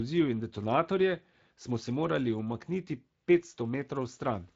eksploziv in detonatorje, smo se morali umakniti petsto metrov stran.